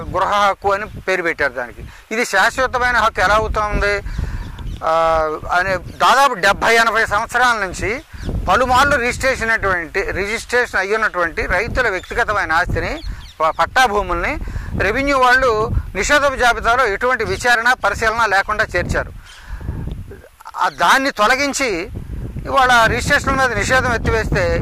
గృహ హక్కు అని పేరు పెట్టారు దానికి ఇది శాశ్వతమైన హక్కు ఎలా అవుతుంది అనే దాదాపు డెబ్భై ఎనభై సంవత్సరాల నుంచి పలుమార్లు రిజిస్ట్రేషన్ అయినటువంటి రిజిస్ట్రేషన్ అయ్యున్నటువంటి రైతుల వ్యక్తిగతమైన ఆస్తిని పట్టా భూముల్ని రెవెన్యూ వాళ్ళు నిషేధం జాబితాలో ఎటువంటి విచారణ పరిశీలన లేకుండా చేర్చారు దాన్ని తొలగించి ఇవాళ రిజిస్ట్రేషన్ల మీద నిషేధం ఎత్తివేస్తే